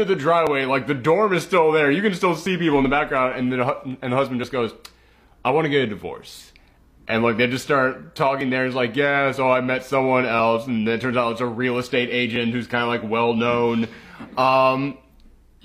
of the driveway, like the dorm is still there. You can still see people in the background, and the and the husband just goes, "I want to get a divorce." And like they just start talking there. It's like, yeah, so I met someone else, and then it turns out it's a real estate agent who's kind of like well known. Um,